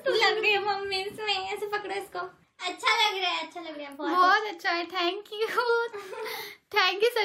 लग रही है मम्मी इसमें ऐसे पकड़ो इसको अच्छा लग रहा है अच्छा लग रहा है बहुत, अच्छा।, अच्छा है थैंक यू थैंक यू